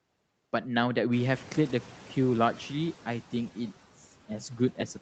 but now that we have cleared the queue largely I think it's as good as a